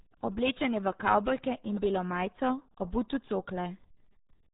Oblečen je v kavbojke in belo majico, obut v cokle.